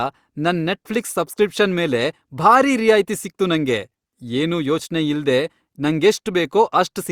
ನನ್ Netflix subscription ಮೇಲೆ ಭಾರೀ ರಿಯಾಯ್ತಿ ಸಿಕ್ತು ನಂಗೆ. ಏನೂ ಯೋಚ್ನೆ ಇಲ್ದೇ ನಂಗೆಷ್ಟ್ ಬೇಕೋ ಅಷ್ಟ್